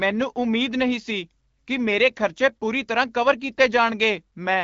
ਮੈਨੂੰ ਉਮੀਦ ਨਹੀਂ ਸੀ ਕੀ ਮੇਰੇ ਖ਼ਰਚੇ ਪੂਰੀ ਤਰ੍ਹਾਂ ਕਵਰ ਕੀਤੇ ਜਾਣਗੇ ਮੈਂ